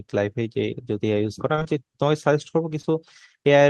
লাইফে যে যদি এআই ইউজ করো আমি যে তোমার সাজেস্ট করবো কিছু এআই